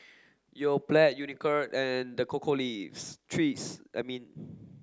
Yoplait Unicurd and The Cocoa Leaves Trees I mean